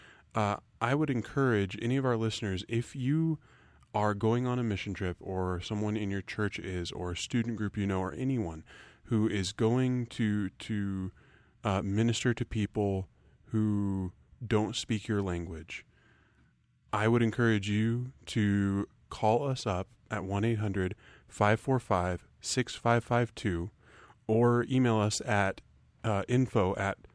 Uh, I would encourage any of our listeners if you are going on a mission trip, or someone in your church is, or a student group you know, or anyone who is going to to uh, minister to people who don't speak your language, I would encourage you to call us up at 1 800 545 6552 or email us at uh, info at